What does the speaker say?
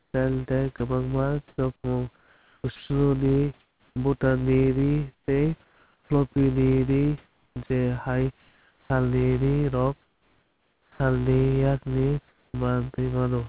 style tei kwchangma chongmung. Straw ni boater ni rí tei floppy ni rí je hai salni rí rok salni yakni mantwui mano.